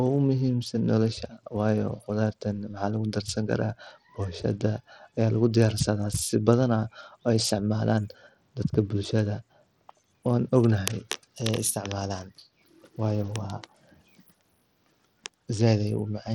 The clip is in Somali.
oo muuhiimsan nolosha. Waayo khudaartan macaalo u darsan karaa boshada ayay lagu diyaar sano si badanaa oo isticmaalaan dadka bulshada. Oon ognahay ayay isticmaalaan waayo waa. Zeeday u